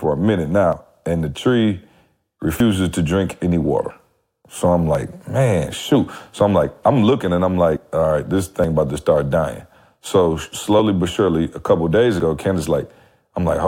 for a minute now, and the tree refuses to drink any water. So I'm like, man, shoot. So I'm like, I'm looking and I'm like, all right, this thing about to start dying. So slowly but surely, a couple days ago, Candace like, I'm like,